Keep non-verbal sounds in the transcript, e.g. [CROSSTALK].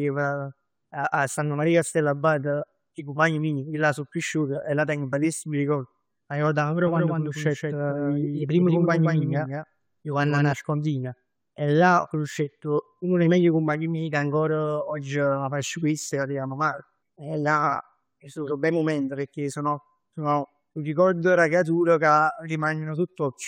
jev a Santa Maria 'e Castelabate cu 'e cumpagn meje. Ij là so cresciuto e teng bellissimi ricordi. M'arricordo ancora a quann cunuscett 'e 'e primm cumpagne meje jucann a nascondin. E là cunuscett uno dei meglio cumpagni meje che ancora oggi. [HESITATION] E là so bei momenti pecchè sono sono un ricordo da creatur ca rimaneno tutt oggi,